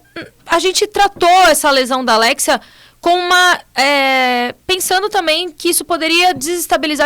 hum, a gente tratou essa lesão da Alexia com uma. É, pensando também que isso poderia desestabilizar